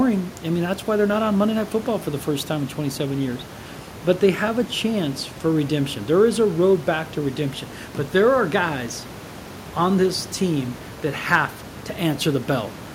boring, I mean, that's why they're not on Monday Night Football for the first time in 27 years. But they have a chance for redemption. There is a road back to redemption. But there are guys on this team that have to answer the bell